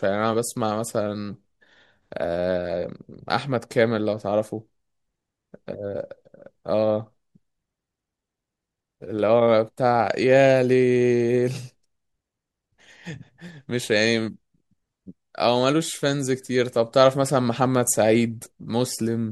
شويه يعني انا بسمع مثلا آه احمد كامل لو تعرفه اه آه، اللي هو بتاع يا ليل مش عين او مالوش فانز كتير طب تعرف مثلا محمد سعيد مسلم